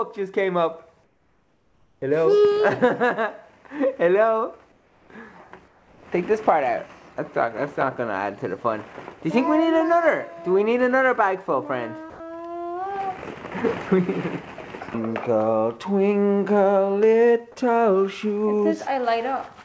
book just came up. Hello? Hello? Take this part out. That's not, that's not gonna add to the fun. Do you think we need another? Do we need another bag full, friend? twinkle, twinkle, little shoes. It says I light up.